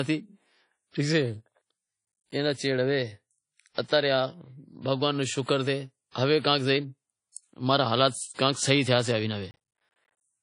نتھی ٹھیک سے ایئاں ناں چھیڑ سے بھگوان رو شکر سے، ہوے ماں را حالات کینہنک صحیح تھیا سے۔ ہوے